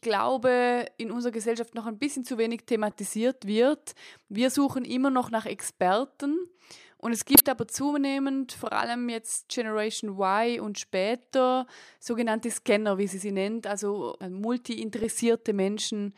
glaube, in unserer Gesellschaft noch ein bisschen zu wenig thematisiert wird. Wir suchen immer noch nach Experten und es gibt aber zunehmend, vor allem jetzt Generation Y und später, sogenannte Scanner, wie sie sie nennt, also multi-interessierte Menschen,